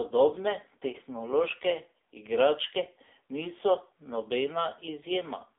Sodobne tehnološke igračke niso nobena izjema.